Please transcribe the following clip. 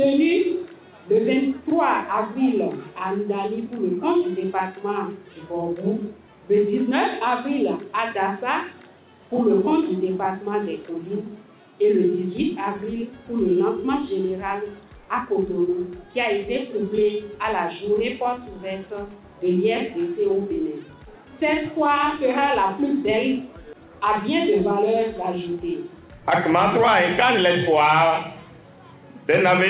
tenues le 23 avril à Ndali pour le compte du département du Borgou, le 19 avril à Dassa pour le compte du département des communes, et le 18 avril pour le lancement général à Cotonou qui a été couplé à la journée porte ouverte de l'IFDC au Bénin. Cette croix fera la plus belle à bien de valeur ajoutée. Acma 3 incarne l'espoir d'un avenir